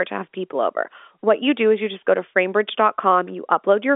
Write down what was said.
to have people over. What you do is you just go to framebridge.com, you upload your